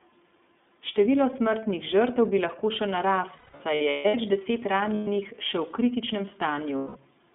Število smrtnih žrtev bi lahko še naraslo, saj je več deset ranjenih še v kritičnem stanju.